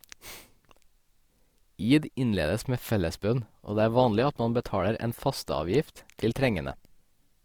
Id innledes med fellesbønn, og det er vanlig at man betaler en fasteavgift til trengende.